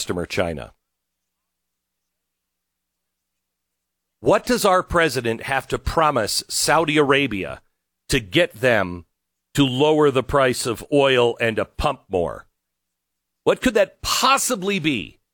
customer, China. What does our president have to promise Saudi Arabia to get them to lower the price of oil and to pump more? What could that possibly be?